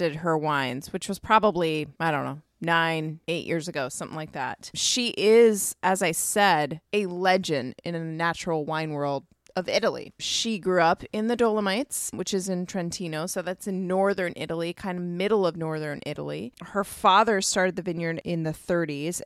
her wines, which was probably I don't know nine, eight years ago, something like that. She is, as I said, a legend in the natural wine world of Italy. She grew up in the Dolomites, which is in Trentino, so that's in northern Italy, kind of middle of northern Italy. Her father started the vineyard in the 30s